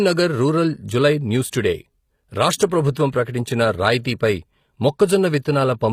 Karimnagar rural July news today, రాష్ట్ర ప్రభుత్వం ప్రకటించిన రాయితీపై, మొక్కజొన్న విత్తనాల